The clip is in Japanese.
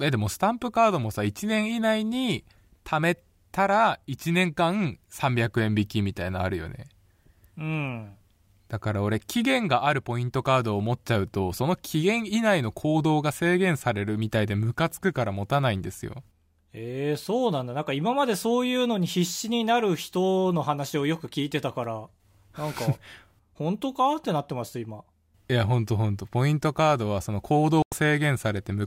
プ、え、でもスタンプカードもさ、1年以内に貯めたら、1年間300円引きみたいなのあるよね。うんだから俺期限があるポイントカードを持っちゃうとその期限以内の行動が制限されるみたいでムカつくから持たないんですよええー、そうなんだなんか今までそういうのに必死になる人の話をよく聞いてたからなんか 本当かってなってます今いや、ほんとほんと。ポイントカードはその行動制限されてム